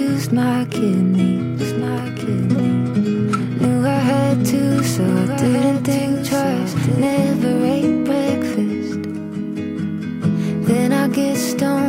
abused my kidneys Knew I had to so I didn't think twice Never ate breakfast Then I get stoned